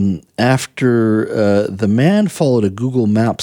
after uh, the man followed a Google Maps